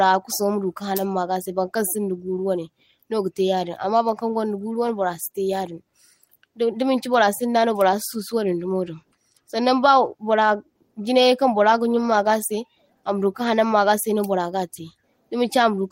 burra kuso maduka hanaŋ magasai burkaŋ sinda guro wane no gatai yadin, amma waŋkaŋ gaŋda guru wane burra sitai yadin di dimaŋchi burra sinda no burra si susuwadin dimo daŋ. Saŋnaŋ ba burra jinai kaŋ burra gayun magasai amadu kahanaŋ magasai no burraga tai, bimaŋchi ama